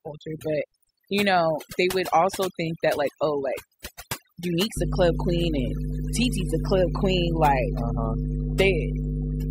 culture, mm-hmm. but you know they would also think that like, oh, like Unique's a club queen and TT's a club queen. Like, uh-huh. they